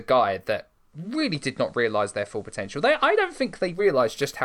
guy that really did not realise their full potential. They, I don't think they realised just how